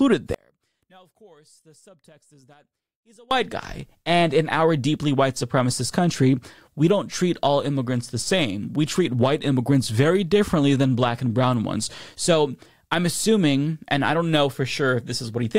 included there. Now, of course, the subtext is that he's a white guy. And in our deeply white supremacist country, we don't treat all immigrants the same. We treat white immigrants very differently than black and brown ones. So I'm assuming, and I don't know for sure if this is what he